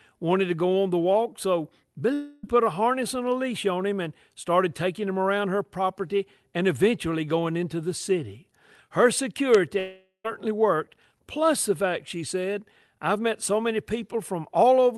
wanted to go on the walk, so Billy put a harness and a leash on him and started taking him around her property and eventually going into the city. Her security certainly worked, plus the fact, she said, I've met so many people from all over